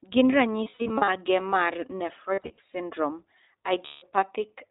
Ginnranyisis mage mar Nephrotic syndrome, idiopathic,